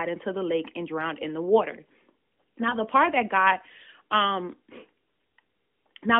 into the lake and drowned in the water. Now, the part that God, um, now